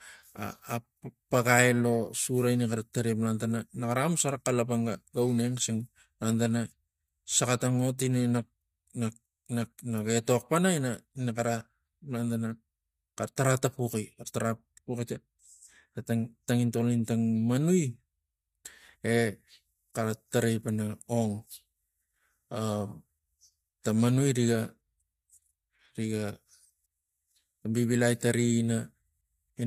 xara xalapang ga- ga uneng xisang malan tana saxa tang ot ini nak- nak- nak etok pana ina- ina kara malan tana xara tara tapuxi tara tapuxi ta- ta tangintol intang manui e tari ina-